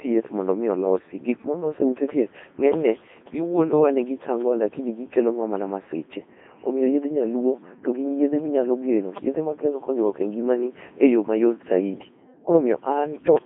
thieth mondo mi olosi. Gik molos e ute thieth ng'enyne giwuondowa ni gichangowa lakini gikelonwa mana masiche. Omiyo yedhe nyaluo to gin yedhe minyalo geno, yedhe makelo konyruok e ngimani e yo ma yot saidi. Koro omiyo anto